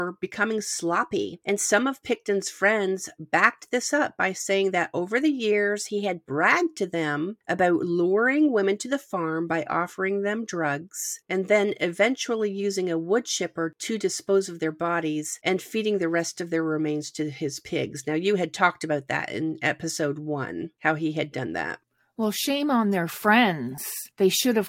becoming sloppy, and some of Pickton's friends backed this up by saying that over the years he had bragged to them about luring women to the farm by offering them drugs and then eventually using a wood chipper to dispose of their bodies and feeding the rest of their remains to his his pigs. Now, you had talked about that in episode one, how he had done that. Well, shame on their friends. They should have